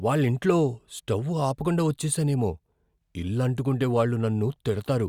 వాళ్ళ ఇంట్లో స్టౌ ఆపకుండా వచ్చేసానేమో. ఇల్లు అంటుకుంటే వాళ్ళు నన్ను తిడతారు.